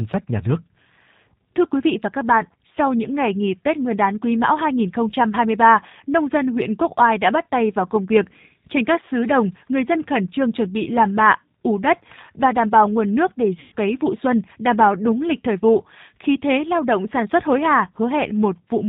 sách nhà nước. Thưa quý vị và các bạn, sau những ngày nghỉ Tết Nguyên đán Quý Mão 2023, nông dân huyện Quốc Oai đã bắt tay vào công việc. Trên các xứ đồng, người dân khẩn trương chuẩn bị làm mạ, ủ đất và đảm bảo nguồn nước để gieo cấy vụ xuân đảm bảo đúng lịch thời vụ. Khí thế lao động sản xuất hối hả hứa hẹn một vụ